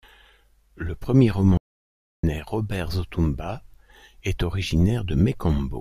Le premier romancier gabonais, Robert Zotoumbat, est originaire de Mékambo.